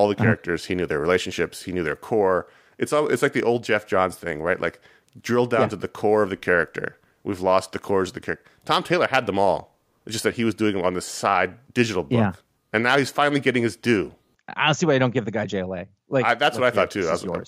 the uh-huh. characters, uh-huh. he knew their relationships, he knew their core. It's all, it's like the old Geoff Johns thing, right? Like drill down yeah. to the core of the character. We've lost the cores of the character. Tom Taylor had them all. It's just that he was doing them on the side digital book. Yeah. And now he's finally getting his due. I don't see why you don't give the guy JLA. Like I, that's what I thought too. I was, yours.